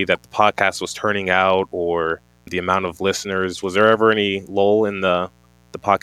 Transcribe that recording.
that the podcast was turning out, or the amount of listeners? Was there ever any lull in the the podcast